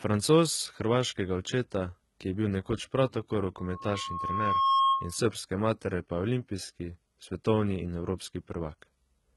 Francoz hrvaškega očeta, ki je bil nekoč prav tako rokometaš in trener, in srbske matere pa je olimpijski, svetovni in evropski prvak.